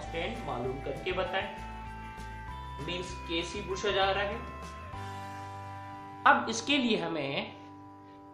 constant मालूम करके बताएं मींस केसी पूछा जा रहा है अब इसके लिए हमें